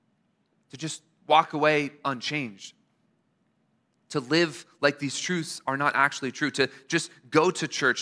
to just walk away unchanged to live like these truths are not actually true, to just go to church,